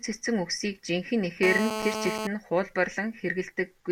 цэцэн үгсийг жинхэнэ эхээр нь тэр чигт нь хуулбарлан хэрэглэдэггүй.